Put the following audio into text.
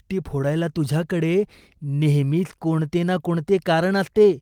फोडायला तुझ्याकडे नेहमीच कोणते ना कोणते कारण असते.